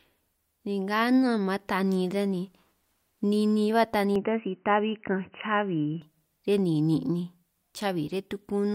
ni nga anan man tani ta ni ninin ba tani ta si ta'bi ka'anj chabi renenin' ni, chabi riñan tuku'nun'